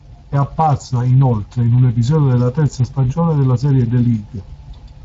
È apparsa, inoltre, in un episodio della terza stagione della serie "The League".